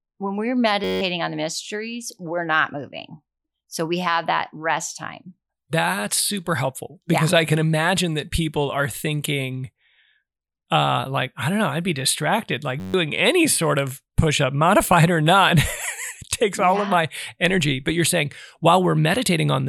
when we're meditating on the mysteries, we're not moving. So we have that rest time. That's super helpful because yeah. I can imagine that people are thinking uh like I don't know, I'd be distracted like doing any sort of push-up modified or not. takes all yeah. of my energy. But you're saying while we're meditating on